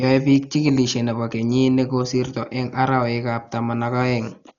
Yoe biik chikilishe ne bo kenyii ne kosirto eng arawekab taman ak aoeng.